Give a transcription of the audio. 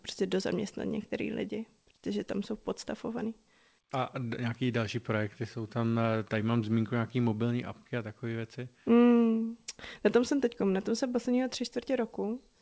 prostě dozaměstnat některý lidi, protože tam jsou podstafovaný. A nějaký další projekty jsou tam, eh, tady mám zmínku nějaký mobilní apky a takové věci? Mm, na tom jsem teďkom, na tom jsem posledního tři čtvrtě roku.